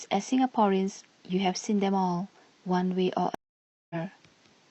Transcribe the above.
as Singaporeans you have seen them all one way or another